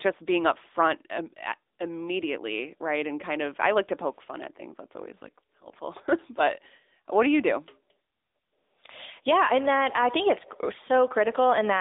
just being upfront um, immediately, right, and kind of I like to poke fun at things. That's always like helpful. but what do you do? Yeah, and that I think it's so critical in that